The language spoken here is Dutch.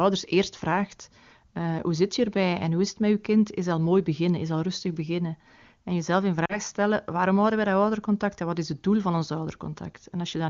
ouders eerst vraagt... Eh, hoe zit je erbij en hoe is het met je kind? Is al mooi beginnen, is al rustig beginnen. En jezelf in vraag stellen, waarom houden wij dat oudercontact en wat is het doel van ons oudercontact? En als je dat